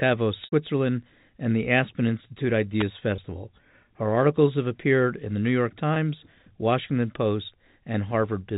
Davos, Switzerland, and the Aspen Institute Ideas Festival. Her articles have appeared in the New York Times, Washington Post, and Harvard